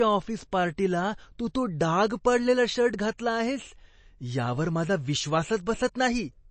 Office पार्टीला तू तो डाग पडलेला शर्ट घातला आहेस यावर माझा विश्वासच बसत नाही.